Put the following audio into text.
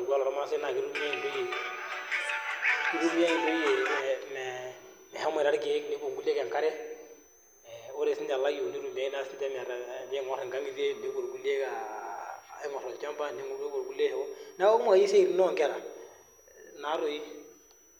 orkuak loo irmaa kitumiai entoyie mehomo irkeek nepuo enkulie enkare ore sininche elayiok naitumiai meshomo shoo nepuo irkulie olchamba neeku kumok akeyie esiatin oo nkera